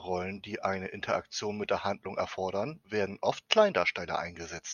Rollen, die eine Interaktion mit der Handlung erfordern, werden oft Kleindarsteller eingesetzt.